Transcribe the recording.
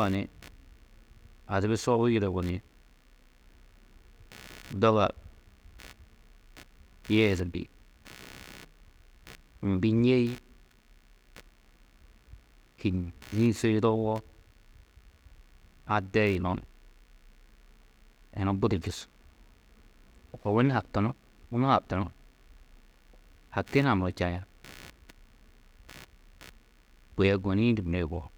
ni adibi sobu yudobu ni doga yihidu ni mbi ñêi kînniĩ su yudowo a de yunu, yunu budi čûsu. Ôwonni haktunú, haktunú, hakti hunã muro čaya. Kôi a gôni-ĩ du muro yugó.